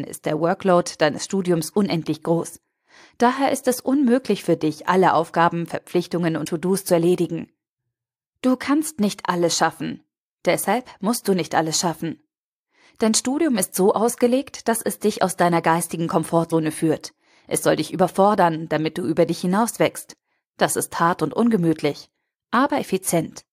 ist der Workload deines Studiums unendlich groß. Daher ist es unmöglich für dich, alle Aufgaben, Verpflichtungen und To-Dos zu erledigen. Du kannst nicht alles schaffen. Deshalb musst du nicht alles schaffen. Dein Studium ist so ausgelegt, dass es dich aus deiner geistigen Komfortzone führt. Es soll dich überfordern, damit du über dich hinauswächst. Das ist hart und ungemütlich, aber effizient.